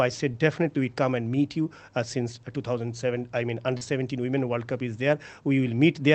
I said, definitely we come and meet you. Uh, since 2007, I mean, under 17 Women World Cup is there. We will meet there.